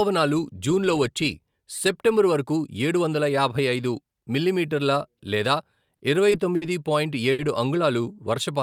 రుతుపవనాలు జూన్ లో వచ్చి సెప్టెంబరు వరకు ఏడు వందల యాభై ఐదు మిలీమీటర్ల లేదా ఇరవై తొమ్మిది పాయింట్ ఏడు అంగుళాలు వర్షపాతం